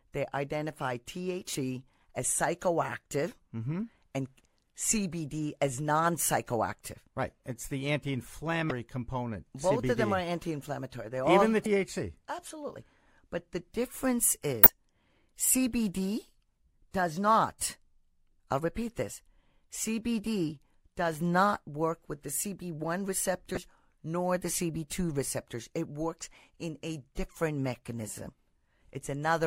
they identified THC as psychoactive mm-hmm. and CBD as non psychoactive. Right. It's the anti inflammatory component. Both CBD. of them are anti inflammatory. They all Even the THC. Absolutely. But the difference is CBD does not, I'll repeat this CBD does not work with the CB1 receptors nor the CB2 receptors. It works in a different mechanism, it's another